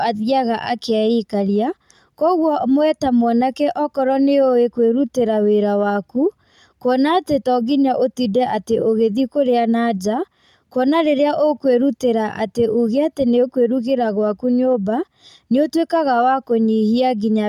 athiaga akaeikaria, koguo we ta mwanake okorwo nĩũĩ kwĩrutĩra wĩra waku, kuona atĩ tonginya ũtinde ũgĩthi kũrĩa nanjaa, kuona rĩrĩa ũkwĩrutĩra atĩ uge atĩ nĩũkwĩrugĩra gwaku nyũmba, nĩũtwĩkaga wa kũnyihia nginya